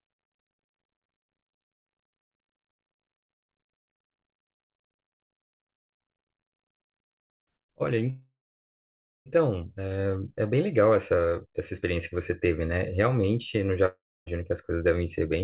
Olha, então, é, é bem legal essa, essa experiência que você teve, né? Realmente, no imagino que as coisas devem ser